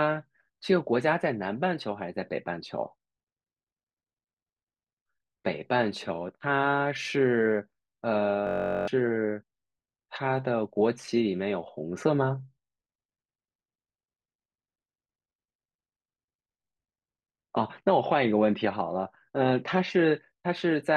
这个国家在南半球还是在北半球？北半球，它是呃，是它的国旗里面有红色吗？哦，那我换一个问题好了，呃，它是它是